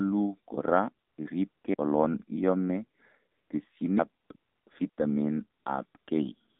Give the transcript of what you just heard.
koraa iribkee olan iomee tesyinik ab vitaminik ab k